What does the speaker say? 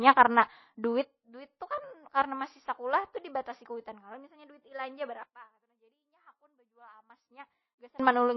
karena duit, duit tu kan karena masih sakulah dibatasi kuitan kalo, misal duit ilanja barapa kaytu nah. Jadi inya hakun bajual amasnya gasan manulungi